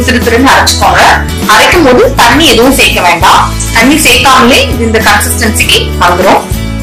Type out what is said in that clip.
சிறு சிறுன்னு அரைச்சிக்கோங்க அரைக்கும் போது தண்ணி எதுவும் சேர்க்க வேண்டாம் தண்ணி சேர்க்காமலே இது இந்த கன்சிஸ்டன்சிக்கு வந்துடும்